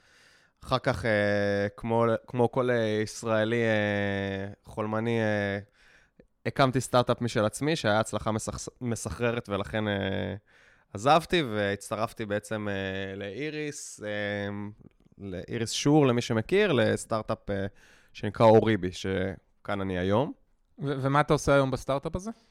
אחר כך, אה, כמו, כמו כל אה, ישראלי אה, חולמני, הקמתי סטארט-אפ משל עצמי, שהיה הצלחה מסח... מסחררת, ולכן עזבתי, והצטרפתי בעצם לאיריס, לאיריס שור, למי שמכיר, לסטארט-אפ שנקרא אוריבי, שכאן אני היום. ו- ומה אתה עושה היום בסטארט-אפ הזה?